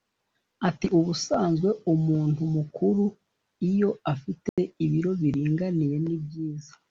ati “Ubusanzwe umuntu mukuru iyo afite ibiro biringaniye ni byiza